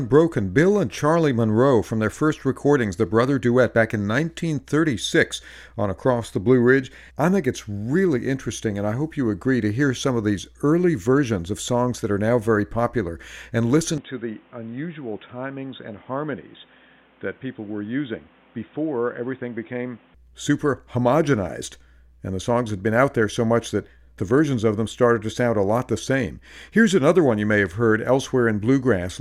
Unbroken, Bill and Charlie Monroe from their first recordings, the brother duet, back in 1936 on Across the Blue Ridge. I think it's really interesting, and I hope you agree to hear some of these early versions of songs that are now very popular and listen to the unusual timings and harmonies that people were using before everything became super homogenized and the songs had been out there so much that the versions of them started to sound a lot the same. Here's another one you may have heard elsewhere in bluegrass